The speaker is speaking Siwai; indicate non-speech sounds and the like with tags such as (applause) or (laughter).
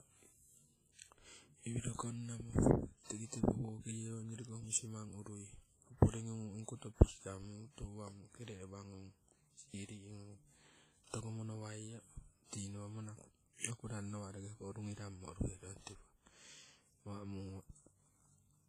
iwiro konnamo (noise) tiki tiwo woki yewo ongyoriko musimang urui hoo porigi ngung ongkoto pihkammo ongkoto uwa ngung kere'wa ngung siri' ngung toku monowaiyo (unintelligible) okuraro nawa' roki hoo rugirammo uruherong nawa' mungo,